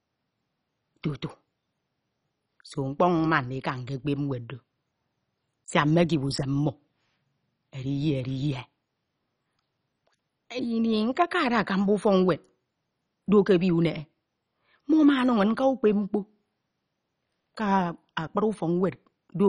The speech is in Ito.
tutu, so mkpo nnyin mma ndika nkekpep nwed do, siak mekip usen mmo ediyie ediyie, edi ini nkekade akamba nfọk nwed do ke ebi uneñe mmo ama ono inn nka ukpep mkpo ke akpri ufok nwed do